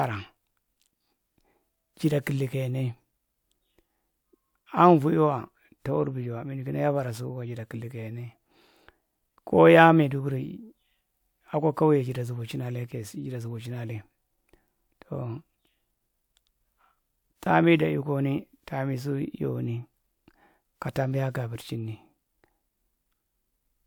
yabaro jada killi kaya nae unvi wa ta aurbijiwa minu kana yabara sigi kwa jaba killi kaya nai ko ya maiduguri akwa kauye jada zubo chinaa le kayasi jada zubo china le tou taambi day yikoni taambi yow- ni ka taambiyaa gabir chinni